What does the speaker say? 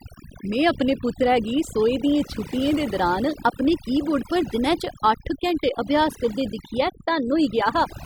में अपने पुत्तरै गी सोहे दियें छुट्टियें दे दुरान अपने कीबोर्ड पर दिनै च अट्ठ घैंटे अभ्यास करदे दिक्खियै धन्न होई गेआ हा।